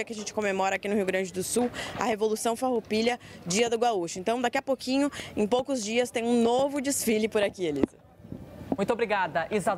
que a gente comemora aqui no Rio Grande do Sul, a Revolução Farroupilha, Dia do Gaúcho. Então, daqui a pouquinho, em poucos dias, tem um novo desfile por aqui, Elisa. Muito obrigada, Isadora